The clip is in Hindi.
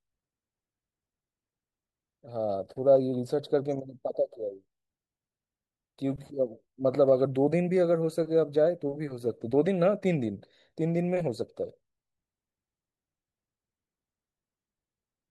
हाँ थोड़ा ये रिसर्च करके मैंने पता किया क्योंकि अब मतलब अगर दो दिन भी अगर हो सके आप जाए तो भी हो सकता है दो दिन ना तीन दिन तीन दिन में हो सकता है